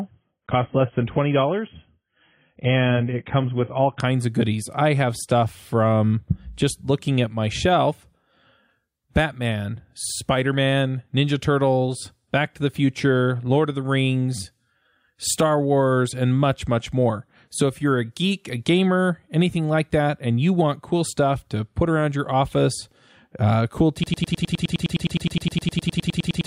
costs less than $20 and it comes with all kinds of goodies. I have stuff from just looking at my shelf Batman, Spider Man, Ninja Turtles, Back to the Future, Lord of the Rings, Star Wars, and much, much more. So if you're a geek, a gamer, anything like that, and you want cool stuff to put around your office, uh, cool t